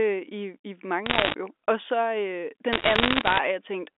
øh, i, i mange år jo. Og så øh, den anden var, at jeg tænkte,